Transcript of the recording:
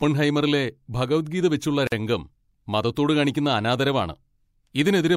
ഓപ്പൺഹൈമറിലെ ഭഗവദ്ഗീത വെച്ചുള്ള രംഗം മതത്തോട് കാണിക്കുന്ന അനാദരവ് ആണ്. ഇതിനെതിരെ